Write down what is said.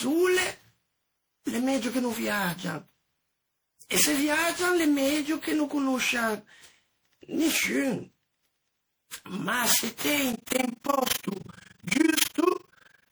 sole l'é megio che no viagian, e se viagian, l'é megio che no conoscian nisciun, ma se t'ê int'un poòsto giusto,